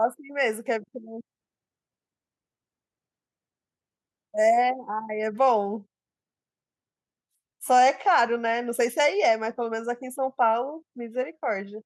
assim mesmo, que é, é, ai, é bom. Só é caro, né? Não sei se aí é, mas pelo menos aqui em São Paulo, misericórdia.